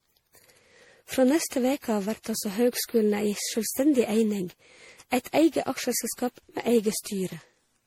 Frå neste veke av vert altså høgskulen ei sjølvstendig eining, eit eige aksjeselskap med eige styre.